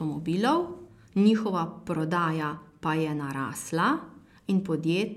avtomobilov, njihova prodaja pa je narasla in podjetja